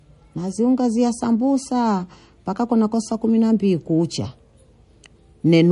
Naziunga zia sambosa paka kuna kosa kuminambi ikucha.